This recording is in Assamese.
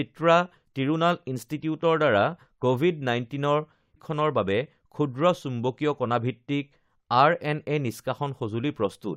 চিত্ৰা তিৰুনাল ইনষ্টিটিউটৰ দ্বাৰা কভিড ১৯ৰ পৰীক্ষণৰ বাবে ক্ষূদ্ৰ চুম্বকীয় কণা ভিত্তিক আৰ এন এ নিষ্কাশন সঁজুলি প্ৰস্তুত